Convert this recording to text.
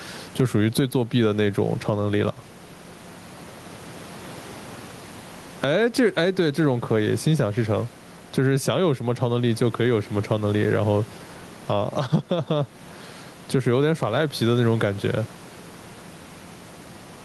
就属于最作弊的那种超能力了。哎，这哎对，这种可以心想事成，就是想有什么超能力就可以有什么超能力，然后啊，就是有点耍赖皮的那种感觉。